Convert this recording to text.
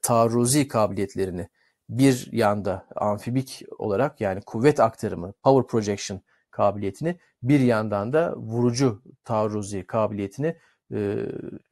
taarruzi kabiliyetlerini bir yanda amfibik olarak yani kuvvet aktarımı, power projection kabiliyetini bir yandan da vurucu taarruzi kabiliyetini e,